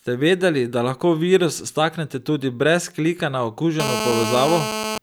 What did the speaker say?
Ste vedeli, da lahko virus staknete tudi brez klika na okuženo povezavo?